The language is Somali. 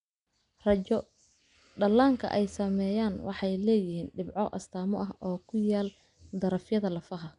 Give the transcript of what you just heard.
Raajo, dhallaanka ay saameeyeen waxay leeyihiin dhibco astaamo ah oo ku yaal darafyada lafaha.